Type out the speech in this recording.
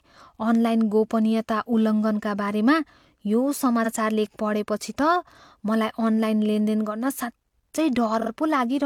online गोपनीयता उल्लङ्घनका बारेमा यो समाचार लेख पढेपछि त मलाई अनलाइन लेनदेन गर्न साँच्चै डर पो